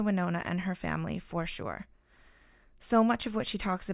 Winona and her family for sure. So much of what she talks